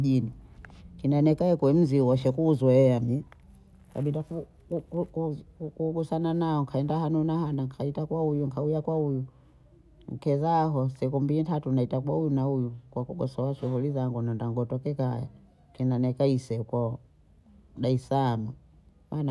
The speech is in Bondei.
mjini, kena nikae kwenzie weshakuzoea mie, Kabinda ku- ku- ku- ku- kugusana nao nkaenda hanu na hana nkaita kwa huyu kauya kwa huyu, nkezaho siku mbiyi ntatu naita bohu huyu na huyu kwa kugosowa shughuli zangu nenda ngotoke kaya kena nika ise huko daesaama maana